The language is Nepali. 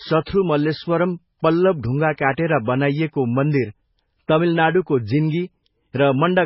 सथ्रुमल्लेश्वरम् पल्लव ढुङ्गा काटेर बनाइएको मन्दिर तमिलनाडूको जिन्गी र